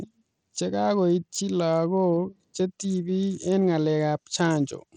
che kakoitchii lagook che tibiik eng ngalek ab chanjo